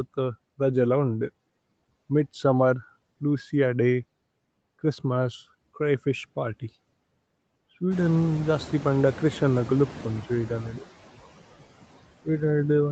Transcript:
പോസഥു, രജല ഉന്ദു midsummer, Lucia day, Christmas, crayfish party സുഇദന്ദ ജസ്തി പന്ദ ക്രിശ്നനകലുപുന് സുഇദന്ദ സുഇദന്ദ